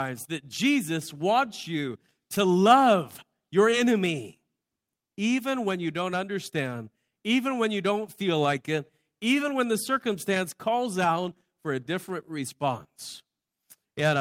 that Jesus wants you to love your enemy, even when you don't understand, even when you don't feel like it, even when the circumstance calls out for a different response. And